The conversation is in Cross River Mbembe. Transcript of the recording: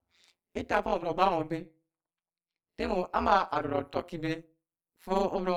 ita kwam oboro ogbaham obi nte anah aro otokk keh beh fur oboro